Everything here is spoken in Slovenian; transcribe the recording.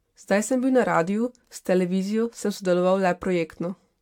Zdaj sem bil na radiu, s televizijo sem sodeloval le projektno.